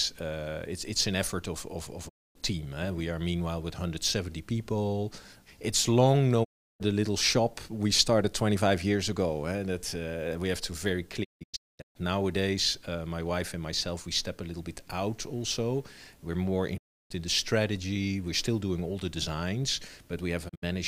uh, it's, it's an effort of, of, of team. Eh? We are meanwhile with 170 people it's long no the little shop we started 25 years ago. Eh, that uh, we have to very clearly see that nowadays. Uh, my wife and myself we step a little bit out. Also, we're more in the strategy. We're still doing all the designs, but we have a management